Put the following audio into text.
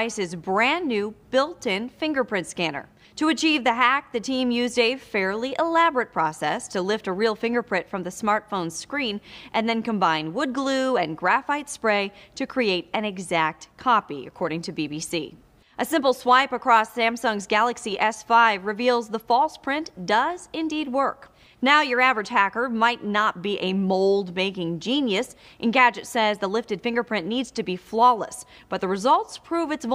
device's brand new built-in fingerprint scanner. To achieve the hack, the team used a fairly elaborate process to lift a real fingerprint from the smartphone's screen and then combine wood glue and graphite spray to create an exact copy, according to BBC. A simple swipe across Samsung's Galaxy S5 reveals the false print does indeed work. Now, your average hacker might not be a mold making genius. Engadget says the lifted fingerprint needs to be flawless, but the results prove its